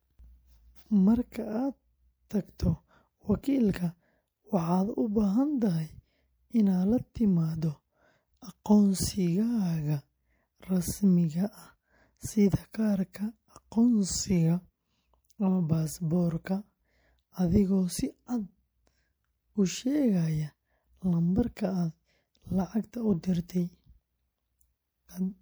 Marka aad tagto wakiilka, waxaad u baahan tahay inaad la timaado aqoonsigaaga rasmiga ah sida kaarka aqoonsiga ama baasaboorka, adigoo si cad u sheegaya lambarka aad lacagta u dirtay,